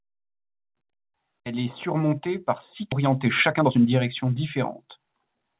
Elle est surmontée par six orientés chacun dans une direction différente.